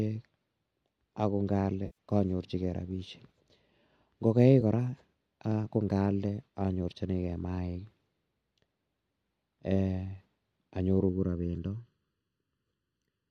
ako ngaalde anyorchigei kora rapishek. Ngokaik kora ko ngaalde anyorchinigei maaik. Anyoru kora pendo